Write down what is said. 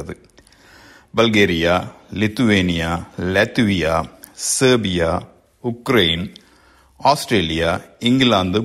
Bulgaria Lithuania Latvia Serbia Ukraine Australia England